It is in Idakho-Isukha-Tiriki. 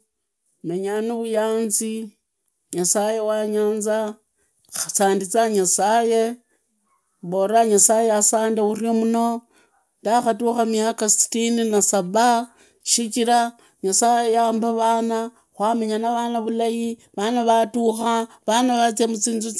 menyaa na vuyanzi, nyasaye wanyanza sandizaa nyasaye, mbora nyasaye asande urie muno, ndarihaduka miga sitini na saba, shichiru nyasaye yambaa vana, kwamenyaa na vana vulai vana vututia, vana vazia muzinzu